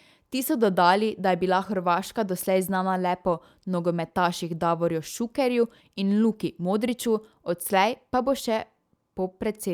Ti so dodali, da je bila Hrvaška doslej znana le po nogometaših Davorju Šukerju in Luki Modriću, odslej pa bo še po predsednici.